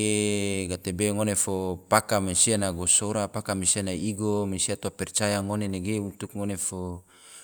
ge, gatebe ngone fo paka mansia na gosora, paka mansia na igo, mansia to percaya ngone nege untuk ngone fo